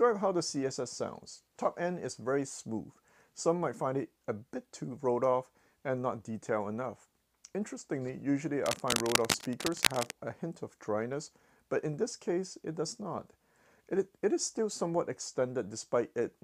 how the CSS sounds, top end is very smooth. Some might find it a bit too rolled off and not detailed enough. Interestingly, usually I find rolled speakers have a hint of dryness, but in this case it does not. It, it is still somewhat extended despite it